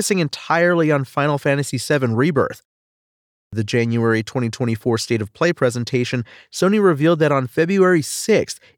entirely on Final Fantasy VII Rebirth. of the January 2024 State of Play presentation, Sony revealed that on February 6th,